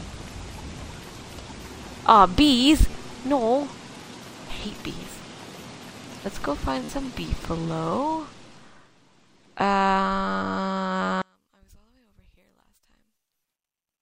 Ah, uh, bees? No. I hate bees. Let's go find some beefalo. Um, I was all the way over here last time.